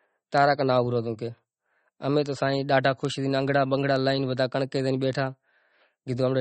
پسے مکاوے تقریبن ریتوں رواز